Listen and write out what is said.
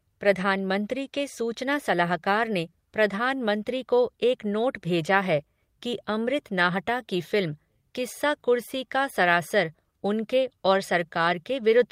प्रधानमंत्री के सूचना सलाहकार ने, प्रधानमंत्री को एक नोट भेजा है, कि अमृत नाहटा की फ़िल्म, किस्सा कुर्सी का सरासर, उनके, और सरकार के विरूद्ध